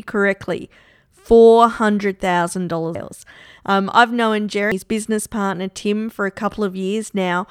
correctly. $400,000 sales. Um, I've known Jeremy his business partner Tim for a couple of years now,